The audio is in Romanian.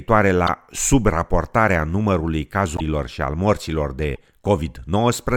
la subraportarea numărului cazurilor și al morților de COVID-19,